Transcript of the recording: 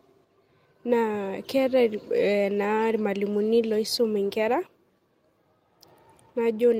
naa keeta eh naa irmalimuni loisum inkera najo